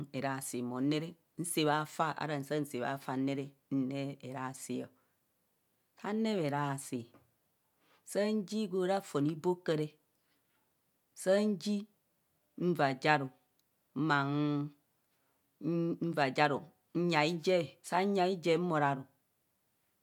erasi mon ne re. nsaa bha fa as nsa saa bhafi ne re enter erasi o. Saa ree erasi. saa ji. gwo raa fon ibakere. saa nji nva je aru nangi nva je aru nyai je saa nyia je mbhoro aru.